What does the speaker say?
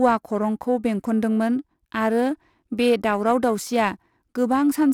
औवा खरंखौ बेंखनदोंमोन आरो बे दावराव दावसिआ गोबां